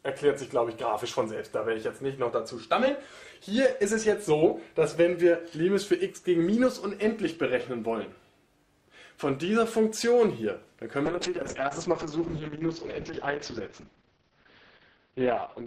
erklärt sich glaube ich grafisch von selbst, da werde ich jetzt nicht noch dazu stammeln. Hier ist es jetzt so, dass wenn wir Limes für x gegen minus unendlich berechnen wollen, von dieser Funktion hier, dann können wir natürlich als erstes mal versuchen, hier minus unendlich einzusetzen. Ja, und